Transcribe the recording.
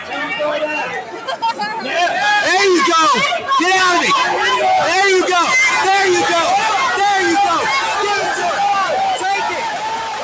There you go! Get out of it! There you go! There you go!